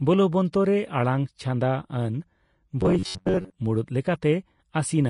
ᱵᱳᱞᱵᱚᱱᱛᱚ ᱨᱮ ᱟᱲᱟᱝ ᱪᱷᱟᱸᱫᱟ ᱟᱱ ᱵᱳᱭᱪᱤᱛᱟᱹᱨ ᱢᱩᱲᱩᱫ ᱞᱮᱠᱟᱛᱮ ᱟᱹᱥᱤᱢ